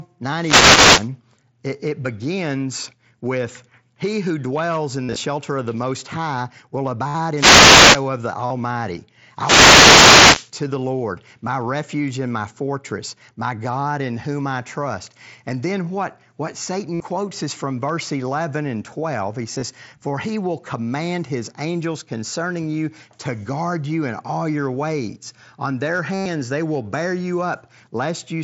91, it, it begins with He who dwells in the shelter of the Most High will abide in the shadow of the Almighty. I will say to, to the Lord, my refuge and my fortress, my God in whom I trust. And then what, what Satan quotes is from verse 11 and 12. He says, For he will command his angels concerning you to guard you in all your ways. On their hands they will bear you up, lest you